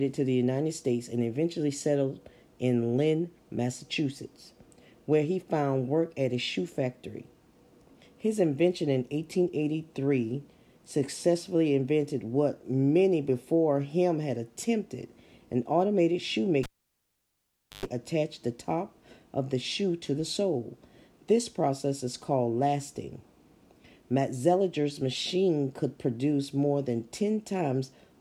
to the United States and eventually settled in Lynn, Massachusetts, where he found work at a shoe factory. His invention in 1883 successfully invented what many before him had attempted an automated shoemaking attached the top of the shoe to the sole. This process is called lasting. Matzeliger's machine could produce more than 10 times